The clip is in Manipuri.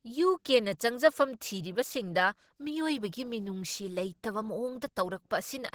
ꯌꯨ. ꯀꯦ. ꯅ ꯆꯪꯖꯐꯝ ꯊꯤꯔꯤꯕꯁꯤꯡꯗ ꯃꯤꯑꯣꯏꯕꯒꯤ ꯃꯤꯅꯨꯡꯁꯤ ꯂꯩꯇꯕ ꯃꯑꯣꯡꯗ ꯇꯧꯔꯛꯄ ꯑꯁꯤꯅ